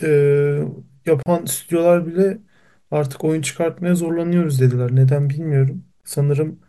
e, yapan stüdyolar bile artık oyun çıkartmaya zorlanıyoruz dediler. Neden bilmiyorum. Sanırım